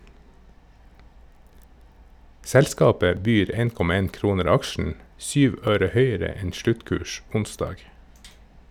Selskapet byr 1,1 kroner aksjen, syv øre høyere enn sluttkurs onsdag.